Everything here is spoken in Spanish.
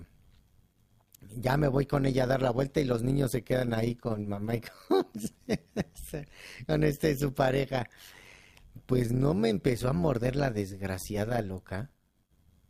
Ya me voy con ella a dar la vuelta y los niños se quedan ahí con mamá y con, con este su pareja. Pues no me empezó a morder la desgraciada loca.